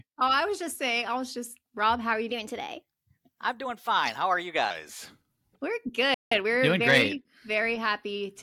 Oh, I was just saying, I was just, Rob, how are you doing today? I'm doing fine. How are you guys? We're good. We're doing very, great very happy